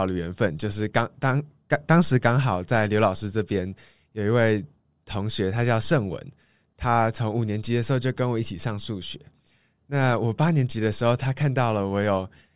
的缘分，就是刚当刚当时刚好在刘老师这边有一位同学，他叫盛文。他从五年级的时候就跟我一起上数学。那我八年级的时候，他看到了我有